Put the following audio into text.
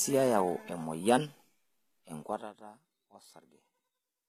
sii eyau emoyian enkuatata osarge.